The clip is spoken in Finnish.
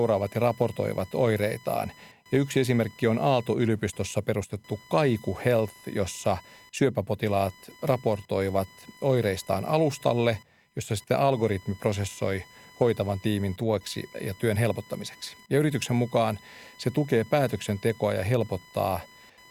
seuraavat ja raportoivat oireitaan. Ja yksi esimerkki on Aalto-yliopistossa perustettu Kaiku Health, jossa syöpäpotilaat raportoivat oireistaan alustalle, jossa sitten algoritmi prosessoi hoitavan tiimin tueksi ja työn helpottamiseksi. Ja yrityksen mukaan se tukee päätöksentekoa ja helpottaa